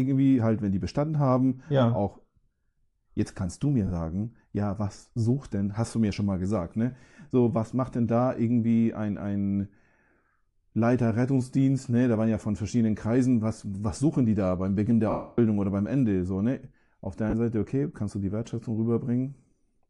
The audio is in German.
irgendwie halt, wenn die bestanden haben, ja. auch Jetzt kannst du mir sagen, ja, was sucht denn, hast du mir schon mal gesagt, ne? So, was macht denn da irgendwie ein, ein Leiter Rettungsdienst, ne? Da waren ja von verschiedenen Kreisen, was, was suchen die da beim Beginn der Ausbildung oder beim Ende, so, ne? Auf der einen Seite, okay, kannst du die Wertschätzung rüberbringen.